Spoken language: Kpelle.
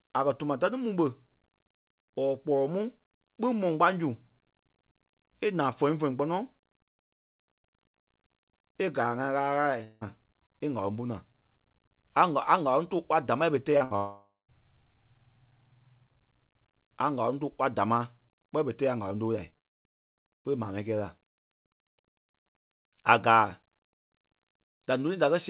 a kɛ̀ tuma ta ní mu ɓé or kpɔlɔ mu kpîŋ mɔlɔŋ kpaâŋ su. A naa fɛŋfɛŋ kpɔnɔ é gala ŋai ɣála ɣála naa e ŋ̀áloŋ pú naa. A- a ŋ̀áloŋ tóo kpɔ́ a damaa yɛ ɓerei tɛ́ɛ a ŋ̀áloŋ A ŋ̀áloŋ tóo kpɔ́ a damaa ɓɛ berei tɛ́ɛ a ŋ̀áloŋ tóo la pe maa mɛni kɛɛ la. A gaa da ǹúu ta kɛ́